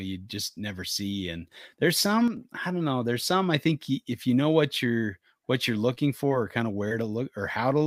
you just never see, and there's some I don't know. There's some I think if you know what you're what you're looking for, or kind of where to look or how to